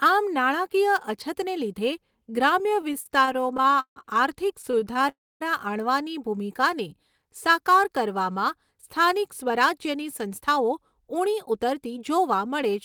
આમ નાણાકીય અછતને લીધે ગ્રામ્ય વિસ્તારોમાં આર્થિક સુધારા આણવાની ભૂમિકાને સાકાર કરવામાં સ્થાનિક સ્વરાજ્યની સંસ્થાઓ ઊણી ઉતરતી જોવા મળે